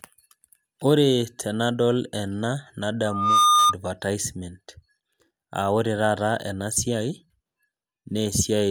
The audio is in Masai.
Ore tenadol ena, nadamu advertisement. Ah ore taata enasiai, nesiai